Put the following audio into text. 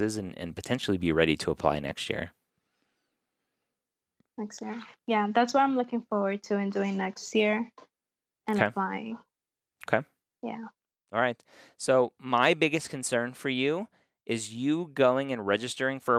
and, and potentially be ready to apply next year. Next year, yeah, that's what I'm looking forward to and doing next year, and okay. applying. Yeah. All right. So my biggest concern for you is you going and registering for a